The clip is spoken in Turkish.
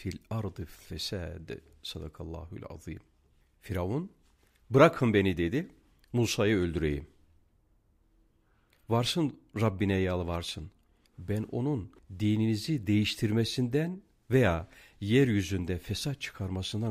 fil ardı fesad. Sadakallahul azim. Firavun bırakın beni dedi. Musa'yı öldüreyim. Varsın Rabbine yalvarsın. Ben onun dininizi değiştirmesinden veya yeryüzünde fesat çıkarmasından